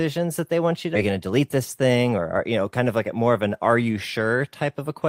decisions that they want you to you going to delete this thing, or are, you know, kind of like more of an "Are you sure?" type of a